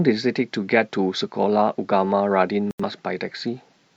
Does IT Take to get to Sekolah Ugama Radin Mas By Taxi